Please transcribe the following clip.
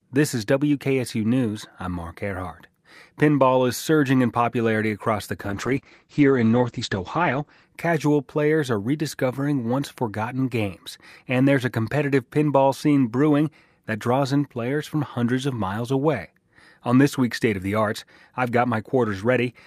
This is WKSU News. I'm Mark Arehart. Pinball is surging in popularity across the country. Here in Northeast Ohio, casual players are rediscovering once forgotten games, and there's a competitive pinball scene brewing that draws in players from hundreds of miles away. On this week's State of the Arts, I've got my quarters ready